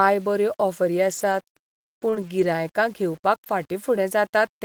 काय बऱ्यो ऑफरी आसात, पूण गिरायकां घेवपाक फाटीफुडें जातात